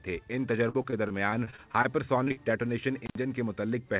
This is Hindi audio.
थे इन तजर्बों के दरमियान हाइपरसोनिक टेटोनेशन इंजन के मुतलिक